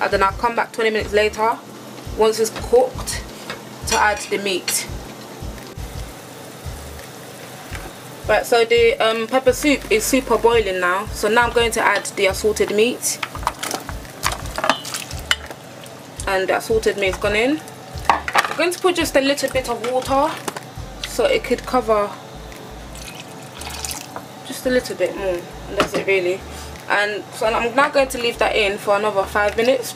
and then I'll come back 20 minutes later once it's cooked to add the meat Right, so the um, pepper soup is super boiling now. So now I'm going to add the assorted meat. And the assorted meat's gone in. I'm going to put just a little bit of water so it could cover just a little bit more. And that's it really. And so I'm now going to leave that in for another five minutes